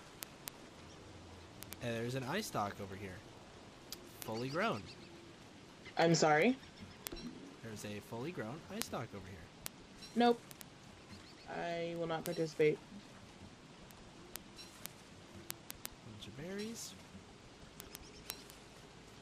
And there's an eye stalk over here. Fully grown. I'm sorry? There's a fully grown eye stalk over here. Nope. I will not participate. Bunch of berries.